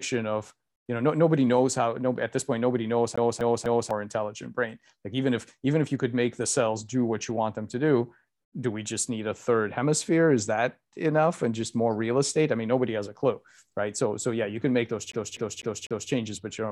of you know no, nobody knows how no, at this point nobody knows how more intelligent brain like even if even if you could make the cells do what you want them to do do we just need a third hemisphere is that enough and just more real estate i mean nobody has a clue right so so yeah you can make those changes but you don't